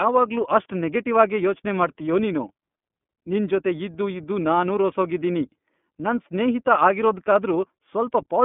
ಯಾವಾಗ್ಲೂ ಅಷ್ಟ್ ನೆಗೆಟಿವ್ ಆಗೇ ಯೋಚ್ನೆ ಮಾಡ್ತೀಯೋ ನೀನು! ನಿನ್ಜೊತೆ ಇದ್ದೂ ಇದ್ದೂ ನಾನೂ ರೋಸ್ಹೋಗಿದೀನಿ, ನನ್ ಸ್ನೇಹಿತ ಆಗಿರೋದ್ಕಾದ್ರೂ ಸ್ವಲ್ಪ